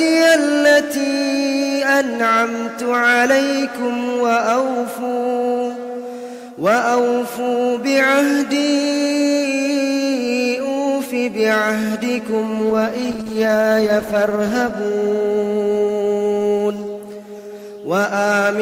التي أنعمت عليكم وأوفوا وأوفوا بعهدي أوف بعهدكم وإياي فارهبون وامنوا